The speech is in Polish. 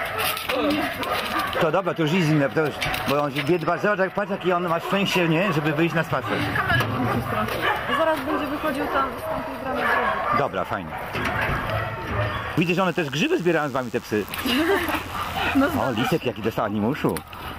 To dobra, to już jest inne, no, to już, bo on się biedny, zobacz jak patrz jaki on ma szczęście, nie? Żeby wyjść na spacer. Zaraz będzie wychodził tam z tamtej bramy. Dobra, fajnie. Widzę, że one też grzyby zbierają z wami te psy. No, o, lisek jaki dostał animuszu.